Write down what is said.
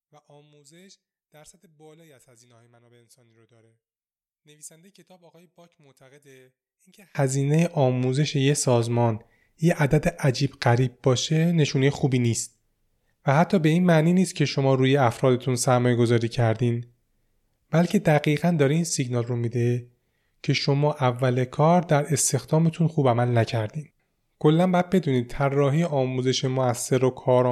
و آموزش درصد بالایی از هزینه های منابع انسانی رو داره. نویسنده کتاب آقای باک معتقده اینکه هزینه آموزش یه سازمان یه عدد عجیب غریب باشه نشونه خوبی نیست و حتی به این معنی نیست که شما روی افرادتون سرمایه گذاری کردین بلکه دقیقا داره این سیگنال رو میده که شما اول کار در استخدامتون خوب عمل نکردین کلا باید بدونید طراحی آموزش موثر و کارآمد